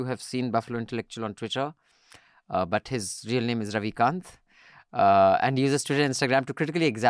have seen Buffalo Intellectual on Twitter, uh, but his real name is Ravikant. Uh, and he uses Twitter and Instagram to critically